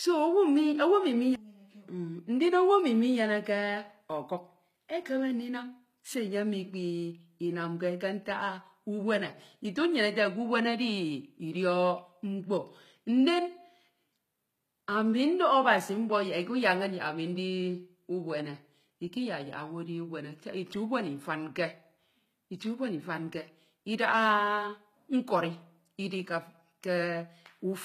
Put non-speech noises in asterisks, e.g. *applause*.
so owu emi ewu emi *noise* munyeneke owu emi minyeneke ndin owu emi munyeneke ọkuk, ekeme ndinam se enye mikpinamke ke ntak ubuene. Itu nnyin efe kubuene edi idiok mkpo. Ndim ami ndokho nbasi mbok yak ukayak inn ami ndi ubuene. Ikupk yak owu edi ubuene. siak itie ubuene ifanke. itie